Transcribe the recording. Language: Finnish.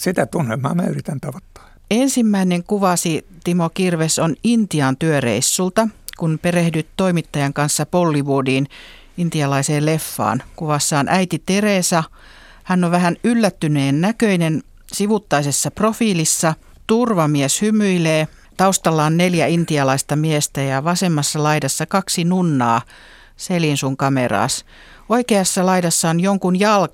sitä tunnelmaa mä yritän tavoittaa. Ensimmäinen kuvasi Timo Kirves on Intian työreissulta, kun perehdyt toimittajan kanssa Bollywoodiin, intialaiseen leffaan. Kuvassa on äiti Teresa. Hän on vähän yllättyneen näköinen sivuttaisessa profiilissa. Turvamies hymyilee. Taustalla on neljä intialaista miestä ja vasemmassa laidassa kaksi nunnaa. Selin sun kameraas. Oikeassa laidassa on jonkun jalka